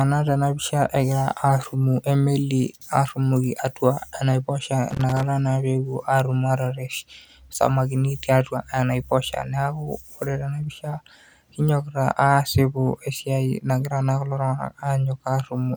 tenapisha egira arrumoo emeli arrumoki atua enaiposha inakata naa pepuo atum atarresh isamakini tiatua enaiposha. Neeku ore tenapisha, kinyokita asipu esiai nagira naa kulo tung'anak anyok arrumu